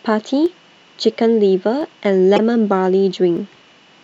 Chappati Chicken Liver and Lemon Barley Drink